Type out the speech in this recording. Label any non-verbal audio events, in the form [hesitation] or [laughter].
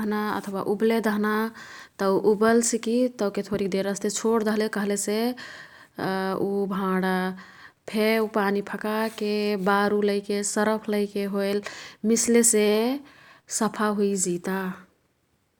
दह्ना अथवा उब्ले दह्ना। तौ उबल सिकी तौके थोरिदेर अस्ते छोड दह्ले कह्लेसे [hesitation] ऊ भाँडाफे ऊ पानी फकाके बारूलैके सरफलैके होइल मिस्लेसे सफा हुइजिता।